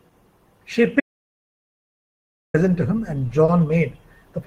She picked present to him, and John made the